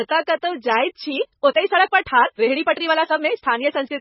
जतय कतहुँ जाइत छी, ओतहि सड़क पर ठाढ़ रेहड़ी पटरीवला सबमे स्थानीय संस्कृतिक